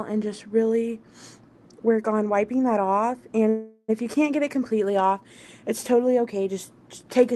and just really work on wiping that off and if you can't get it completely off it's totally okay just, just take a